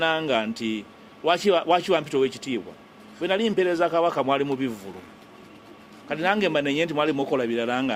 nti lwaki wampita ow'ekitiibwa fe nali mpeereza kabaka mwali mu bivvulu kati nange mbanenye nti mwali mukola birala nga